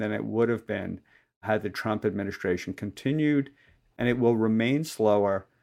than it would have been had the Trump administration continued, and it will remain slower